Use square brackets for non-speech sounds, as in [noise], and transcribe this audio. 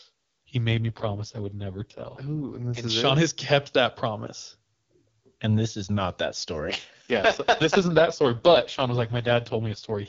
He made me promise I would never tell. Ooh, and this and is Sean it? has kept that promise. And this is not that story. [laughs] yeah, so this isn't that story. But Sean was like, my dad told me a story.